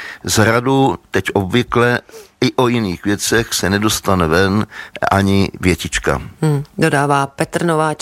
zradu teď obvykle i o jiných věcech se nedostane ven ani větička. Hmm, dodává Petr Nováček,